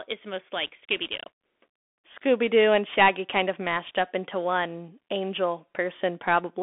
is most like Scooby Doo. Scooby Doo and Shaggy kind of mashed up into one angel person, probably.